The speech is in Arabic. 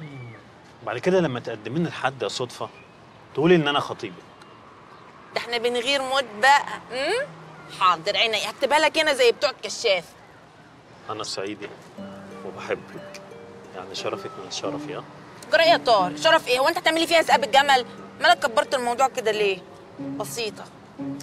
بعد كده لما تقدمي لحد يا صدفه تقولي ان انا خطيبك ده احنا بنغير موت بقى امم حاضر عيني هكتبها لك هنا زي بتوع الكشاف انا صعيدي وبحبك يعني شرفك من شرفي آه. إيه يا جرأة يا طار شرف ايه هو انت هتعملي فيها ذئاب الجمل مالك كبرت الموضوع كده ليه بسيطه